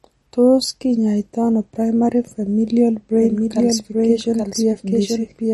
Tot kinyaitaano primary familial brain calcification PFBC?